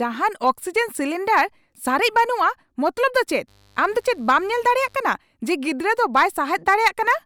ᱡᱟᱦᱟᱱ oxygen cylinder ᱥᱟᱨᱮᱡ ᱵᱟᱹᱱᱩᱜᱼᱟ ᱢᱚᱛᱞᱚᱵ ᱫᱚ ᱪᱮᱫ ? ᱟᱢ ᱫᱚ ᱪᱮᱫ ᱵᱟᱢ ᱧᱮᱞ ᱫᱟᱲᱮᱭᱟᱜ ᱠᱟᱱᱟ ᱡᱮ ᱜᱤᱫᱨᱟᱹ ᱫᱚ ᱵᱟᱭ ᱥᱟᱸᱦᱮᱫ ᱫᱟᱲᱮᱭᱟᱜ ᱠᱟᱱᱟ ?